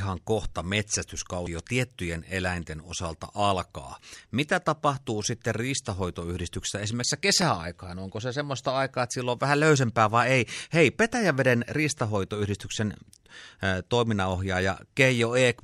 ihan kohta metsästyskausi jo tiettyjen eläinten osalta alkaa. Mitä tapahtuu sitten riistahoitoyhdistyksessä esimerkiksi tässä kesäaikaan? Onko se semmoista aikaa, että silloin on vähän löysempää vai ei? Hei, Petäjäveden riistahoitoyhdistyksen toiminnanohjaaja Keijo Eekman,